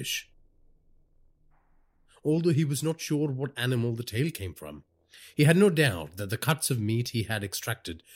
dish although he was not sure what animal the tail came from. He had no doubt that the cuts of meat he had extracted